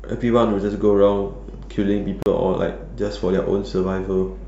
everyone would just go around killing people or like just for their own survival